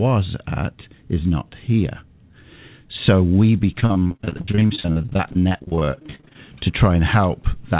was at is not here. So we become at the Dream Center that network to try and help that